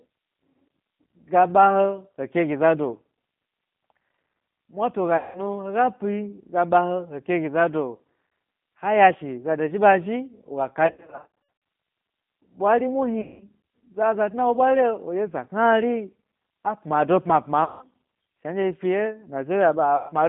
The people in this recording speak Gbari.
ga ɓa he kegi zado, noto gayi nu hega pi ga ɓa he, he ke gi zado ha yashi zado zhi ɓa zhi woga ka dela, ɓwari mutini zaza dna, wo ɓwari'o wodye za knari a pma do pma pmam shna n dye yi fi e nigeria ɓe a pma